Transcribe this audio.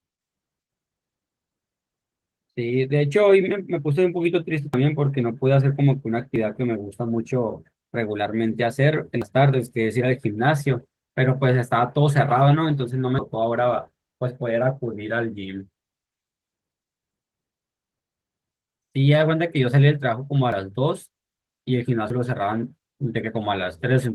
Sí, de hecho hoy me, me puse un poquito triste también porque no pude hacer como que una actividad que me gusta mucho regularmente hacer en las tardes, que es ir al gimnasio, pero pues estaba todo cerrado, ¿no? Entonces no me tocó ahora pues poder acudir al gym. Sí, ya de cuenta que yo salí del trabajo como a las 2 y el gimnasio lo cerraban de que como a las 3,